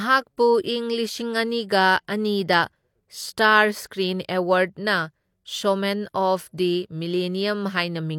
ꯃꯍꯥꯀꯄꯨ ꯏꯪ ꯂꯤꯁꯤꯡ ꯑꯅꯤꯒ ꯑꯅꯤꯗ ꯁ꯭ꯇꯥꯔ ꯁꯀ꯭ꯔꯤꯟ ꯑꯦꯋꯥꯔꯗꯅ ꯁꯣꯃꯦꯟ ꯑꯣꯐ ꯗ ꯃꯤꯂꯦꯅ꯭ꯌꯝ ꯍꯥꯏꯅ